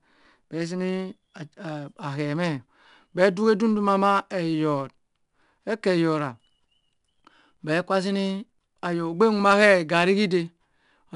beh zini ah hey meh beh duwadung duma ha eyor eker yora beh kwa zini ayo ogbe duma hey egarri hi day